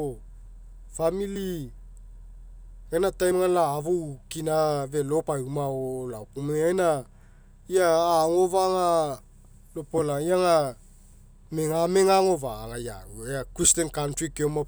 famili gaina time aga la'afou kina felo pauma agao. Gome gaina ia agofa'a aga lopolaga ia aga megmega agofa'ai ague a christian coutry keoma